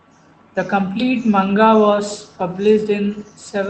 The complete manga was published in several